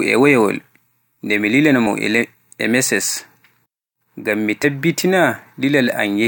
e woyawol, nde mi lilan-mo e le- e mesees, ngam mi tabbitina lilal am